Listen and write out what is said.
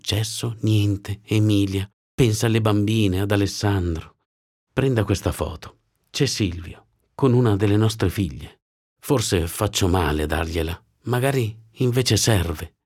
successo niente, Emilia. Pensa alle bambine, ad Alessandro. Prenda questa foto. C'è Silvio, con una delle nostre figlie. Forse faccio male a dargliela, magari invece serve.